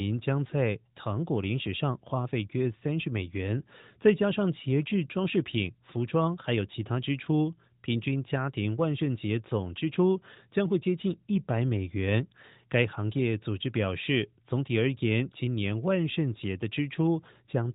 将在糖果零食上花费约三十美元，再加上节日装饰品、服装，还有其他支出，平均家庭万圣节总支出将会接近一百美元。该行业组织表示，总体而言，今年万圣节的支出将